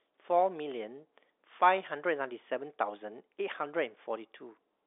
four million five hundred ninety seven thousand eight hundred and forty two